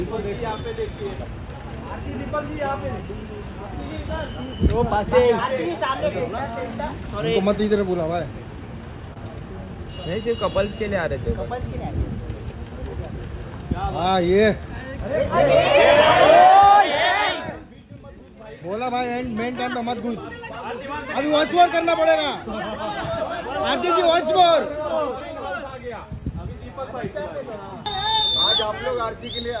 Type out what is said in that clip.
दीपक जी यहाँ पे देखिए आरती दीपक जी यहाँ पे वो पासे सामने मत इधर बोला भाई नहीं सिर्फ कपल्स के लिए आ रहे थे कपल्स के लिए आ रहे थे हाँ ये बोला भाई एंड मेन टाइम पे मत घुस अभी वॉइस ओवर करना पड़ेगा आरती जी वॉइस ओवर आज आप लोग आरती के लिए अब